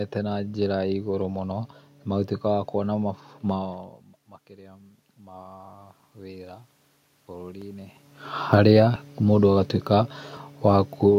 na njĩra ĩigũrũ mũno nagũtuĩka wakuona makĩrĩa, mawĩra bũrũri-inĩ, harĩa mũndũ agatuĩka wakũ,